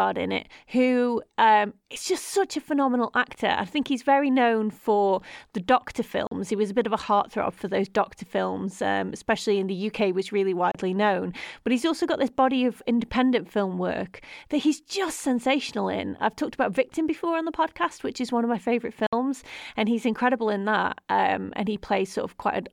in it, who um, is just such a phenomenal actor. I think he's very known for the Doctor films. He was a bit of a heartthrob for those Doctor films, um, especially in the UK, was really widely known. But he's also got this body of independent film work that he's just sensational in. I've talked about Victim before on the podcast, which is one of my favourite films, and he's incredible in that. Um, and he plays sort of quite an